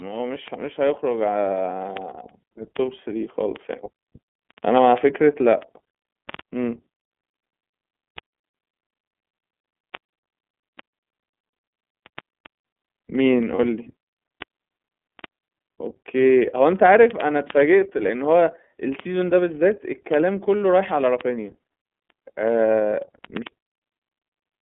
ما هو مش مش هيخرج على التوب 3 خالص يعني انا مع فكرة لا مم. مين قول لي اوكي هو انت عارف انا اتفاجئت لان هو السيزون ده بالذات الكلام كله رايح على رافينيا آه